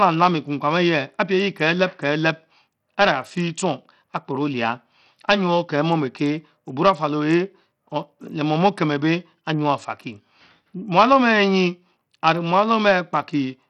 alamlam ekukwon eh ehhjen apich the kelet-Keleb aren aficer etchong akperr dish, anyuor kee mom ekeh oborr afal yohe or le mom okem eben amynor afarrki, mualom enh tie ane mualom els akpakie